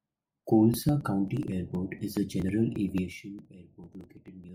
Colusa County Airport is a general-aviation airport located near